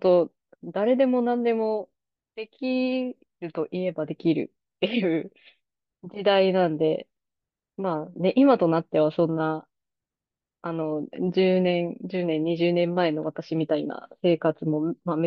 当誰でも何でもできると言えばできるっていう時代なんで、まあね、今となってはそんな、あの、10年、10年、20年前の私みたいな生活も、まあ、珍